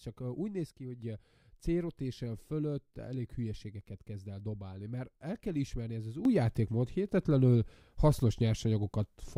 csak uh, úgy néz ki, hogy célrotéssel fölött elég hülyeségeket kezd el dobálni, mert el kell ismerni, ez az új játékmód hihetetlenül hasznos nyersanyagokat